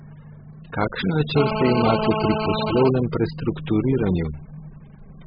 Kakšne načrte imate pri poslovnem prestrukturiranju?